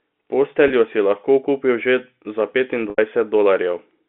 Posteljo si lahko kupil že za petindvajset dolarjev.